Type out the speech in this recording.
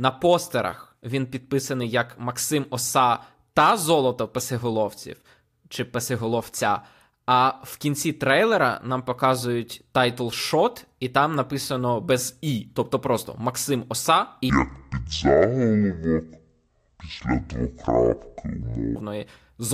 на постерах він підписаний як Максим Оса та золото песиголовців чи песиголовця. А в кінці трейлера нам показують тайтл шот, і там написано без і, тобто просто Максим Оса, і як під заголовок, після двокрапки умовної,